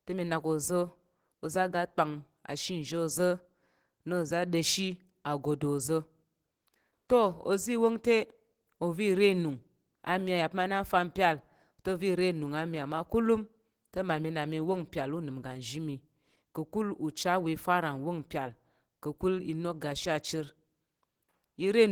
te mi nak oza̱ oza̱ a ga kpang ashe nzhi oza̱ na aga ɗa̱mshi aga̱do oza̱ to ozi i wong te i renung a mi. Ya pa̱ mmami na nfa mpyal te ozi renung a mi ama kulum te mmami na mi wong mpyal unəm uga nzhi mi. Ka̱kul ucha wa i fara nwong mpyal, ka̱kul inok ga she achir. I re